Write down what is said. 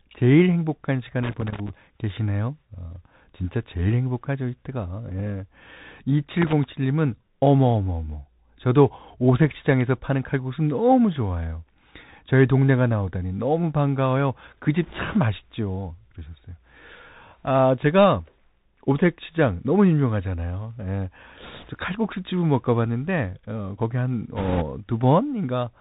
제일 행복한 시간을 보내고 계시네요. 어, 진짜 제일 행복하죠, 이때가. 예. 2707님은, 어머어머어머. 저도 오색시장에서 파는 칼국수 너무 좋아해요. 저희 동네가 나오다니 너무 반가워요. 그 집 참 맛있죠. 그러셨어요. 아, 제가 오색 시장 너무 유명하잖아요. 예. 저 칼국수 집은 못 가봤는데 어, 거기 한어두 번인가